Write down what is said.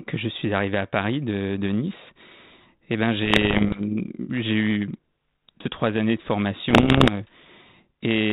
que je suis arrivé à Paris de, Nice, eh ben j'ai eu deux, trois années de formation euh,